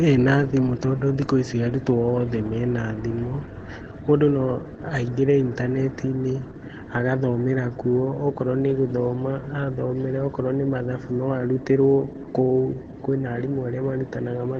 ena thimũ tondũ arutwo othe mena thimũ, mũndũ no aingĩre intaneti-inĩ agathomera kuo okorwo nĩ gũthoma, athome, akorwo nĩ mathabu arutĩrwo kũu, kwĩna arimũ arĩa marutanaga